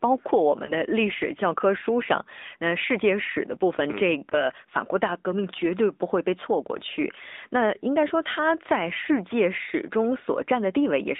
包括我们历史教科书上，那世界史的部分，这个法国大革命绝对不会被错过去。那应该说，它在世界史中所占的地位也是